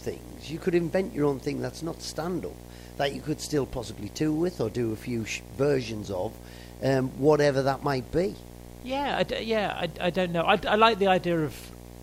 things, you could invent your own thing that's not stand up that you could still possibly tour with or do a few sh- versions of, um, whatever that might be. Yeah, I d- yeah, I, I don't know. I, I like the idea of